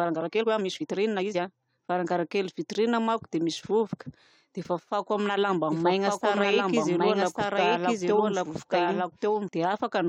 varangarankely misy vitrine izy varangarankely vitrine manko misy vovoka, dia fafako amin'ny lamba maina tsara eky izy aloha alako, alako teo ny vovoka igny. Dia afaka ny